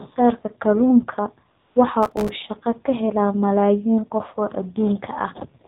saarka kalluunka waxa uu shaqo ka helaa malaayiin qof oo adduunka ah.